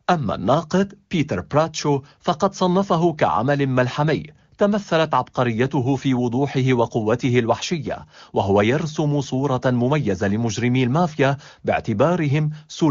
أما الناقد بيتر براتشو فقد صنفه كعمل ملحمي تمثلت عبقريته في وضوحه وقوته الوحشيه وهو يرسم صوره مميزه لمجرمي المافيا باعتبارهم